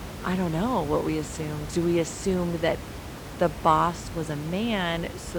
I don't know what we assume. Do we assume that the boss was a man? So